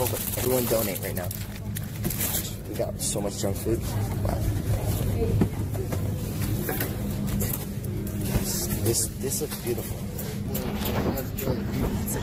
but everyone donate right now. We got so much junk food. Wow. This this, this looks beautiful.